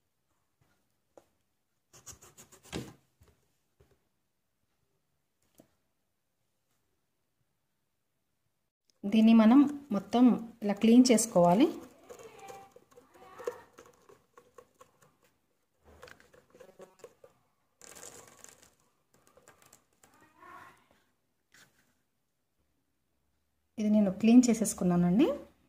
దీన్ని మనం మొత్తం ఇలా క్లీన్ చేసుకోవాలి ఇది నేను క్లీన్ చేసేసుకున్నానండి